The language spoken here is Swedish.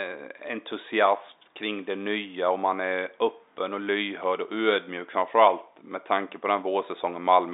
eh, entusiasm kring det nya. Och man är öppen och lyhörd och ödmjuk. Framförallt med tanke på den vårsäsongen Malmö